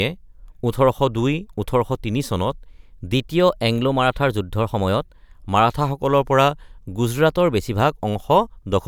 ১৮০২-১৮০৩ চনত দ্বিতীয় এংলো-মাৰাঠা যুদ্ধৰ সময়ত মাৰাঠাসকলৰ পৰা গুজৰাটৰ বেছিভাগ অংশ